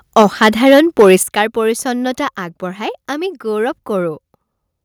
অসাধাৰণ পৰিষ্কাৰ পৰিচ্ছন্নতা আগবঢ়াই আমি গৌৰৱ কৰোঁ।